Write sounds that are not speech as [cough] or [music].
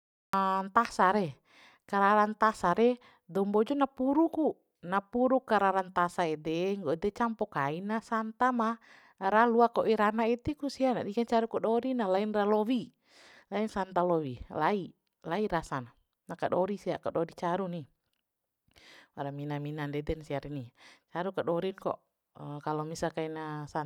ma ntasa re karara ntasa re dou mbojo na puru ku na puruk karara ntasa ede nggo ede campo kaina santa ma ra lua kai oi rana ede ku sia nadi kain caru kadori na lain ra lowi lain santa lowi lai lai rasa na na kadori sia kadori caru ni ra mina mina ndeden sia reni caru kadori kok [hesitation] kalo misa kaina